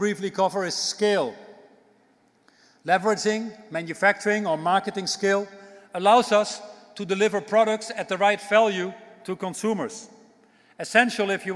briefly cover is scale. Leveraging manufacturing or marketing skill allows us to deliver products at the right value to consumers. Essential if you